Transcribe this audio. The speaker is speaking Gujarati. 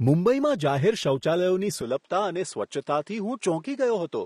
મુંબઈમાં જાહેર શૌચાલયોની સુલભતા અને સ્વચ્છતાથી હું ચોંકી ગયો હતો.